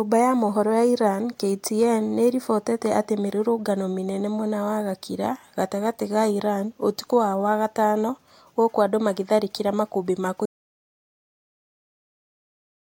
Nyũmba ya mohoro ya Iran, KTN ,nĩĩribotete atĩ mĩrũrũngano mĩnene mwena wa Gakira ,gatagatĩ ga Iran, ũtukũ wa wagatano gũkũ andũ magĩtharĩkĩra makũmbĩ ma kũiga